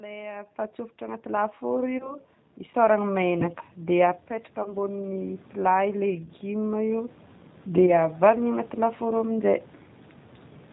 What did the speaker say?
ilay efa atsofotra agnaty lafaoro isôragna menaka, dia apetraka ambonin'ny plat io légume io, dia avarigny agnaty lafaoro aminjay.